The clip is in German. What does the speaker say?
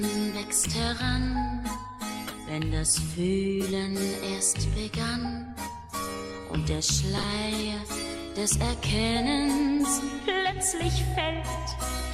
wächst heran, wenn das Fühlen erst begann und der Schleier des Erkennens plötzlich fällt